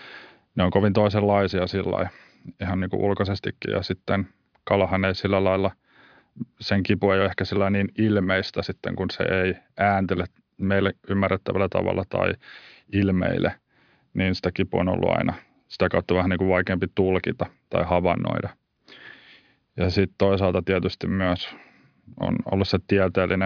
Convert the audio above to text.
ne on kovin toisenlaisia sillä ihan niin kuin ulkoisestikin. Ja sitten kalahan ei sillä lailla, sen kipu ei ole ehkä sillä niin ilmeistä sitten, kun se ei ääntele meille ymmärrettävällä tavalla tai ilmeile, niin sitä kipua on ollut aina sitä kautta vähän niin kuin vaikeampi tulkita tai havainnoida. Ja sitten toisaalta tietysti myös on ollut se tieteellinen